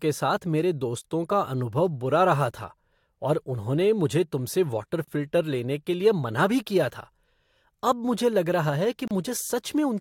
के साथ मेरे दोस्तों का अनुभव बुरा रहा था और उन्होंने मुझे तुमसे वॉटर फ़िल्टर लेने के लिए मना भी किया था। अब मुझे लग रहा है मुझे सच में उनकी